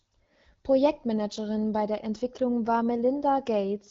Projektmanagerin bei der Entwicklung war Melinda Gates,